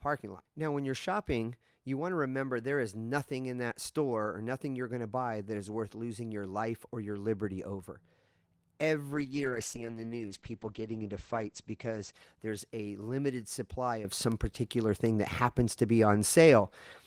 parking lot. Now, when you're shopping, you want to remember there is nothing in that store or nothing you're going to buy that is worth losing your life or your liberty over every year I see on the news people getting into fights because there's a limited supply of some particular thing that happens to be on sale.